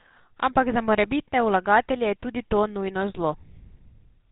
Ampak za morebitne vlagatelje je tudi to nujno zlo.